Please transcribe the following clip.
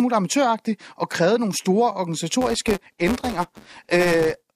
smule amatøragtigt og krævede nogle store organisatoriske ændringer. Øh,